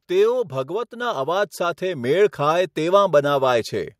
તેઓ ભગવતના અવાજ સાથે મેળ ખાય તેવાં બનાવાય છે.